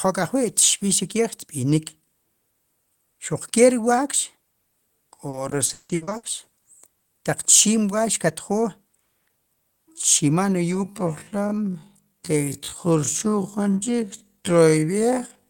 jo' q'ajwi' txb'ix ri keej tb'inik xuq ke ri wakx q'o ri rsentid wakx taq txiim wakx katjo' ximaj wu yuu pir jlam tek' tjurxul jun chik troyb'eej